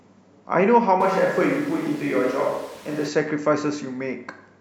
I know how much effort you put into your job and the sacrifices you make